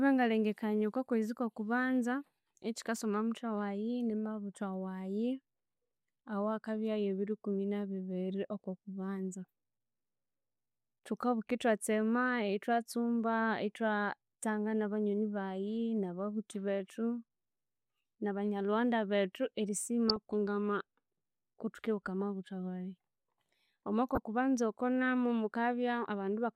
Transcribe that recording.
ingalhengekania okwa kwezi okwo kubanza ekikasa omwa muthwe waghe ni mabuthwa waghe awakabyaghu ebiro ikumi na bibiri okwo kubanza, thukabuka ithwatsema, ithwa tsumba, ithwatsanga na banyoni baghe na babuthi bethu na banyalhughanda bethu erisima kungama kuthikibuka amabuthwa waghe omwo kokubanza oko namu mukabya isimulhi